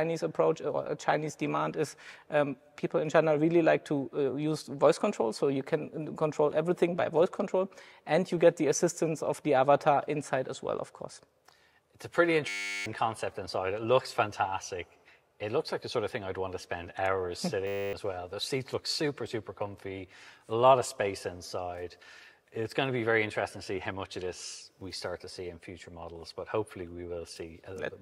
approach or uh, a Chinese demand, is um, people in China really like to uh, use voice control. So you can uh, control everything by voice control, and you get the assistance of the avatar inside as well, of course. It's a pretty interesting concept inside. It looks fantastic. It looks like the sort of thing I'd want to spend hours sitting as well. The seats look super, super comfy, a lot of space inside it's going to be very interesting to see how much of this we start to see in future models, but hopefully we will see a little Let, bit